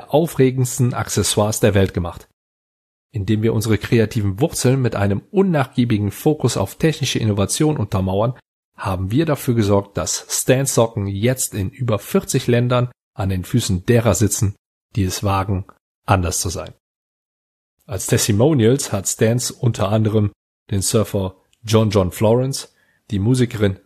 der aufregendsten Accessoires der Welt gemacht. Indem wir unsere kreativen Wurzeln mit einem unnachgiebigen Fokus auf technische Innovation untermauern, haben wir dafür gesorgt, dass Socken jetzt in über 40 Ländern an den Füßen derer sitzen, die es wagen, anders zu sein. Als Testimonials hat Stans unter anderem den Surfer John John Florence, die Musikerin